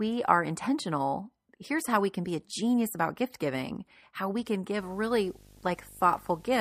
we are intentional here's how we can be a genius about gift giving, how we can give really like thoughtful gifts,